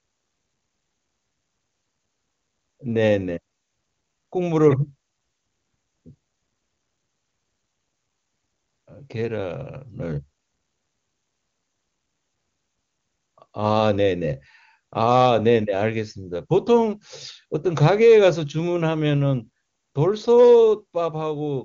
네네. 국물을, 아, 계란을. 아, 네네. 아, 네네. 알겠습니다. 보통 어떤 가게에 가서 주문하면은 돌솥밥하고